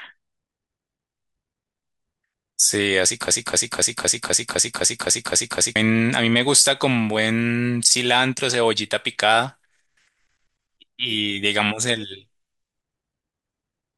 Sí, así como buen, a mí me gusta con buen cilantro, cebollita picada y digamos el,